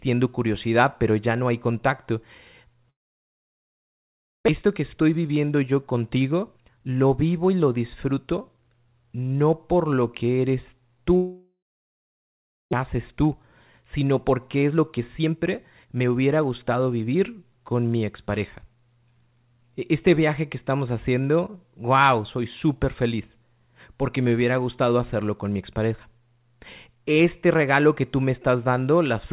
curiosidad, pero ya no hay contacto. esto que estoy viviendo yo contigo, lo vivo y lo disfruto no por lo que eres tú, haces tú, sino porque es lo que siempre me hubiera gustado vivir con mi expareja. E-, este viaje que estamos haciendo, wow, soy súper feliz, porque me hubiera gustado hacerlo con mi expareja. Este regalo que tú me estás dando, las